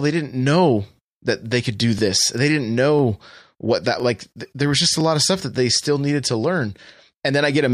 they didn't know that they could do this. They didn't know what that like th- there was just a lot of stuff that they still needed to learn. And then I get a